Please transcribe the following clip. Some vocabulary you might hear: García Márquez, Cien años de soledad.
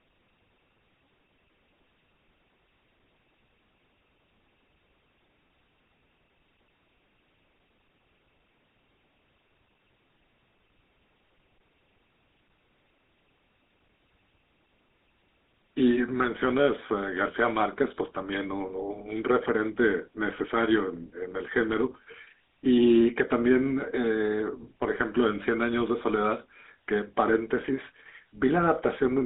Y mencionas a García Márquez, pues también un, un referente necesario en, en el género, y que también, eh, por ejemplo, en Cien años de soledad, que paréntesis, vi la adaptación de